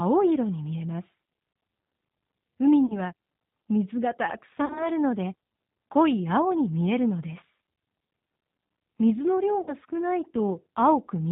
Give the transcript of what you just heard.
青色に見えます。海には水がたくさるので濃い青に見えるのです。水の量少ないと青く見